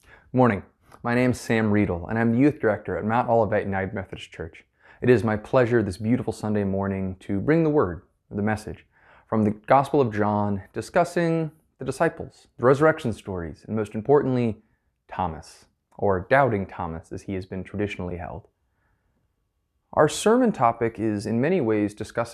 Morning. My name is Sam Riedel, and I'm the youth director at Mount Olivet United Methodist Church. It is my pleasure this beautiful Sunday morning to bring the word, the message, from the Gospel of John, discussing the disciples, the resurrection stories, and most importantly, Thomas, or doubting Thomas as he has been traditionally held. Our sermon topic is in many ways discussing